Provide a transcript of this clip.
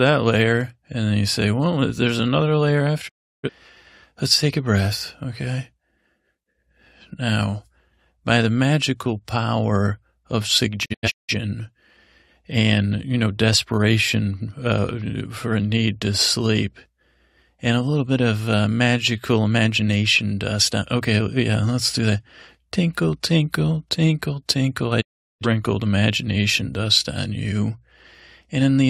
that layer. And then you say, well, there's another layer after Let's take a breath, okay? Now, by the magical power of suggestion and, you know, desperation uh, for a need to sleep and a little bit of uh, magical imagination dust. Uh, okay, yeah, let's do that. Tinkle, tinkle, tinkle, tinkle. I sprinkled imagination dust on you and in the